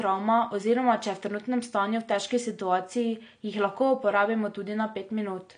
travma oziroma če je v trenutnem stanju v težki situaciji, jih lahko uporabimo tudi na pet minut.